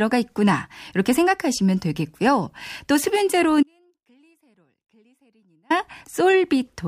들어가 있구나 이렇게 생각하시면 되겠고요. 또수변제로는 솔비톨